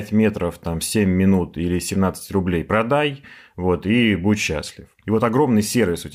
метров, там 7 минут или 17 рублей продай, вот, и будь счастлив. И вот огромный сервис у